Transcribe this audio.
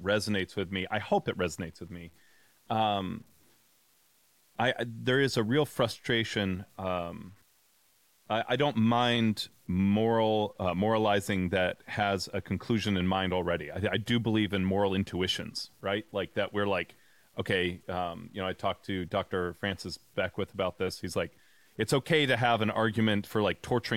resonates with me. I hope it resonates with me. Um, I, I there is a real frustration. Um, I, I don't mind moral uh, moralizing that has a conclusion in mind already. I, I do believe in moral intuitions, right? Like that we're like, okay, um, you know, I talked to Dr. Francis Beckwith about this. He's like, it's okay to have an argument for like torturing